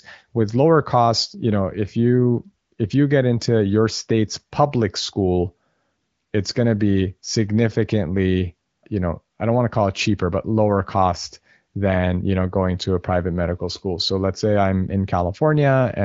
with lower cost, you know, if you if you get into your state's public school, it's going to be significantly, you know, I don't want to call it cheaper, but lower cost than you know going to a private medical school. So let's say I'm in California